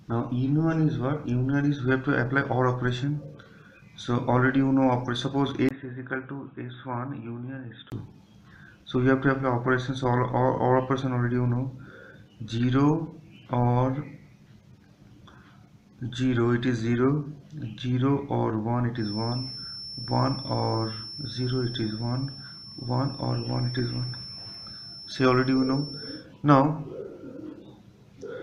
now union is what union is we have to apply or operation so already you know suppose s is equal to s1 union s2 so you have to apply operations or or, or operation already you know 0 or 0 it is 0 0 or 1 it is 1 1 or 0 it is 1 1 or 1 it is 1 say already you know now